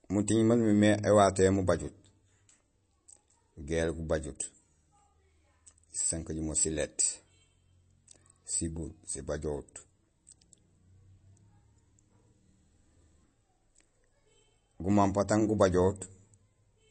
Muting maan umimé éwato yé mubajut: géél gubajut, sisankajumo siléét, sibuur sibajohut, gumampatang gubajohut